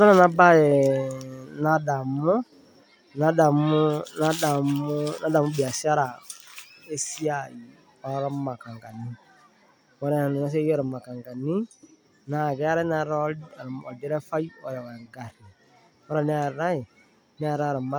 ena naye nadamu ee bishara esiai oormakangani naa ore ena siai oormakangani naa, keetai naa oldifai ore engarri neetai